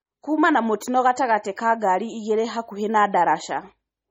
Kuuma na mũtino gatagatĩ ka ngari ĩgĩri hakuhi na darasha .